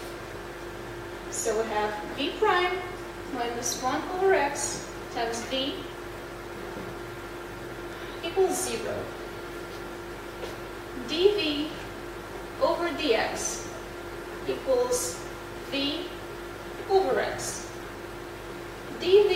So we have v prime minus 1 over x times v equals 0. dv over dx equals v over x. dv